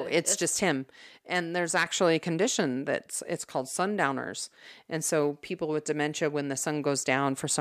the, it's, it's just him. And there's actually a condition that's it's called sundowners. And so people with dementia, when the sun goes down, for some